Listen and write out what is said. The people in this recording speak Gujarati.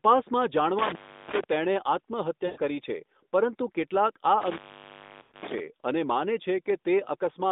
તપાસમાં જાણવા તેણે આત્મહત્યા કરી છે, પરંતુ કેટલાક આ અને માને છે કે તે અકસ્માત